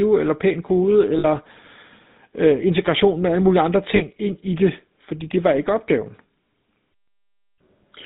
eller pæn kode, eller øh, integration med alle mulige andre ting ind i det, fordi det var ikke opgaven.